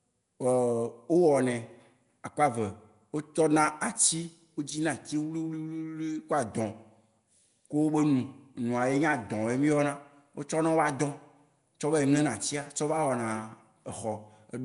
wó wɔ nɛ akpa eve. Wó tsɔ na atsi, wó dzi na atsi wlui wlui wlui wlui ku adɔn. Ku wó be nu. Enua ye nyi adɔn ye mí yɔna. Wó tsɔ na wó be adɔn tsɔ vayi ŋẽ na atsia, tsɔ va wɔna exɔ.